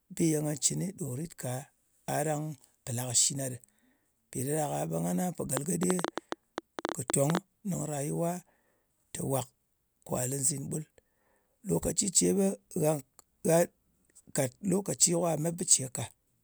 bi ye nga cɨni ɗo rit ka a ɗang pò la kɨ shi na ɗɨ. Mpì ɗa ɗak-a ɓe ngana pò galgade tè tong nɨng rayuwa, tē wàk ka lɨ nzin ɓul. Lòkaci ce ɓe gha gha kàt lokaci ko gha met bɨ ce ka,